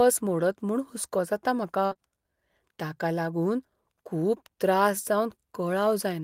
बस मोडत म्हूण हुसको जाता म्हाका, ताका लागून खूब त्रास जावन कळाव जायना